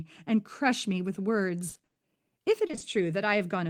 and crush me with words? If it is true that I have gone